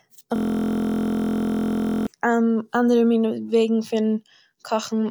איך אנ...אנדערע מינע וועגן פון קאכן